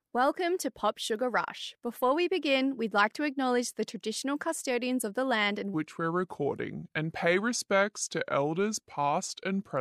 Welcome to Pop Sugar Rush. Before we begin, we'd like to acknowledge the traditional custodians of the land in which we're recording and pay respects to elders past and